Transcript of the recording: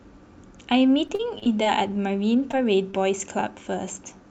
I am meeting Ilda at Marine Parade Boys Club first